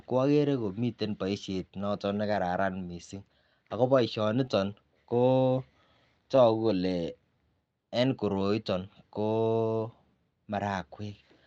agere komiten boisyet noton nekararan mising ako boisyoniton kotoku kole eng koroiton ko marakwek,